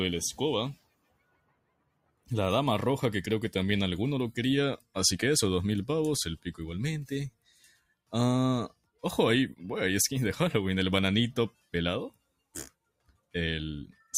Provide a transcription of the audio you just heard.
de la escoba, la dama roja que creo que también alguno lo quería, así que eso, 2000 pavos, el pico igualmente. Ah, ojo, ahí, bueno, hay skins de Halloween, el bananito pelado, el